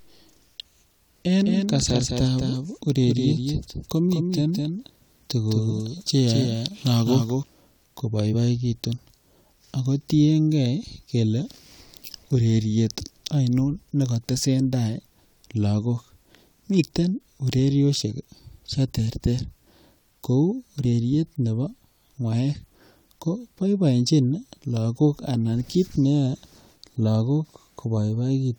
En kasartab ureryet komiten tuguk che yoe logok koboiboekitun ako tiengee kelee ureryet oinon neko tesentai logok. Miten ureryosek che terter kouu ureryet nebo ngwaek ko boiboenjin Logok anan kit neyoe logok koboiboekitun